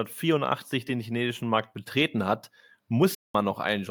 1984 den chinesischen Markt betreten hat, musste man noch einen Joint